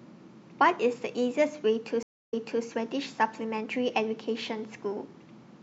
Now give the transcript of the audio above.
What IS The easiest Way to Swedish Supplementary Education School